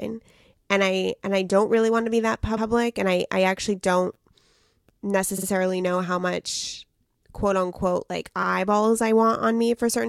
and I and I don't really want to be that public, and I I actually don't necessarily know how much quote unquote like eyeballs I want on me for certain